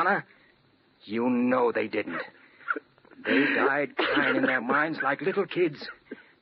honor? You know they didn't. They died crying in their minds like little kids.